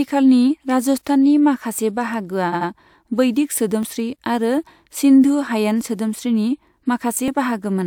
आथिखालानि राजस्थाननि माखासे बाहागोया बैदिक सोदोमस्रि आरो सिन्धु हायेन सोदोमस्रिनि माखासे बाहागोमोन।